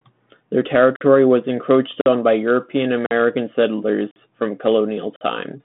Their territory was encroached on by European-American settlers from colonial times.